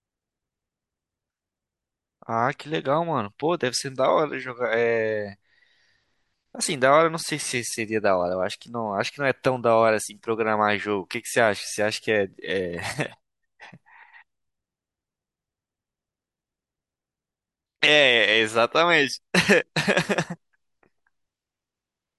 ah, que legal, mano. Pô, deve ser da hora jogar. É, assim, da hora, eu não sei se seria da hora. Eu acho que não, acho que não é tão da hora assim programar jogo. O que que você acha? Você acha que é... é- É, exatamente.